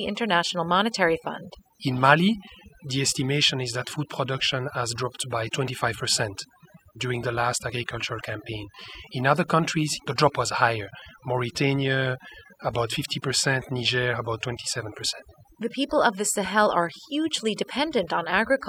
International Monetary Fund. In Mali, the estimation is that food production has dropped by 25% during the last agricultural campaign. In other countries, the drop was higher. Mauritania, about 50%, Niger, about 27%. The people of the Sahel are hugely dependent on agriculture.